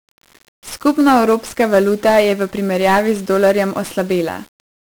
Skupna evropska valuta je v primerjavi z dolarjem oslabela.